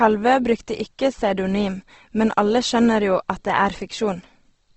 Kalvø brukte ikke pseudonym, men alle skjønner jo at det er fiksjon.